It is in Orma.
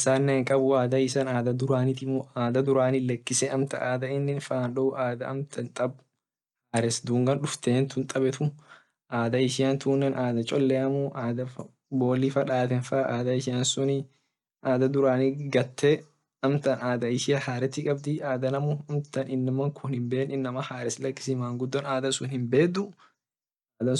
dansane hinkabu ada isana ada duranitimuu ada durani lakise ada inin amtan fan do ada amtan hares tab dunga duften ada ishian tunne ada choleamu ada bolifa daten faa adha ishian sunni adha durni gatee amtan ada hareti kabdi ada inama hinben inama hares lakis mangudo ada sun himbedu